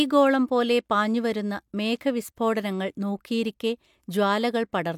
തീഗോളം പോലെ പാഞ്ഞുവരുന്ന മേഘവിസ്ഫോടനങ്ങൾ നോക്കിയിരിക്കെ ജ്വാലകൾ പടർന്നു